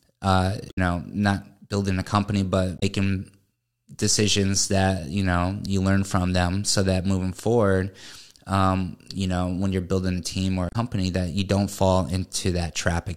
uh, know, not building a company, but making decisions that, you know, you learn from them so that moving forward, um, you know, when you're building a team or company, that you don't fall into that trap